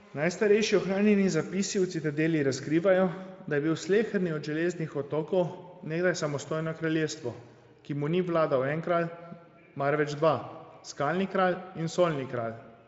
Najstarejši ohranjeni zapisi v Citadeli razkrivajo, da je bil sleherni od Železnih otokov nekdaj samostojno kraljestvo, ki mu ni vladal en kralj, marveč dva, skalni kralj in solni kralj.